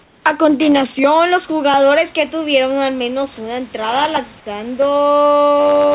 A continuación los jugadores que tuvieron al menos una entrada lanzando.